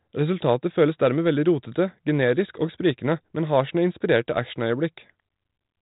Resultatet føles dermed veldig rotete, generisk og sprikende, men har sine inspirerte actionøyeblikk.